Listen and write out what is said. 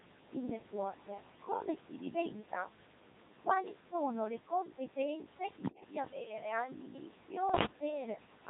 il networker? Come si diventa? Quali sono le competenze che devi avere all'inizio per,